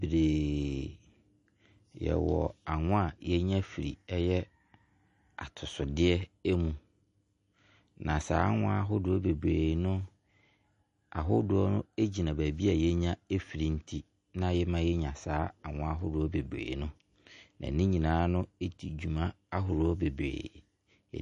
bebree. Yɛwɔ awan a yɛnya firi ɛyɛ atosodeɛ mu. Na saa awan ahodoɔ bebree no ahodoɔ no ɛgyina baabi a yɛnya ɛfiri nti na ɛma yɛnya saa awan ahodoɔ bebree no. Na ne nyinaa no ɛdi dwuma ahodoɔ bebree.